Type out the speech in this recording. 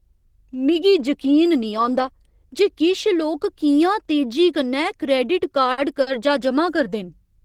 मिगी जकीन निं औंदा जे किश लोक कि'यां तेजी कन्नै क्रैडिट कार्ड कर्जा जमा करदे न।